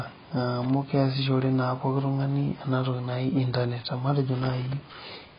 amu keesishore naa pookin tung'ani ena toki naji internet teniyieu